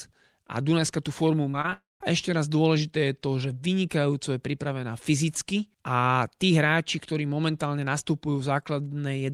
a Dunajska tú formu má. ešte raz dôležité je to, že vynikajúco je pripravená fyzicky a tí hráči, ktorí momentálne nastupujú v základnej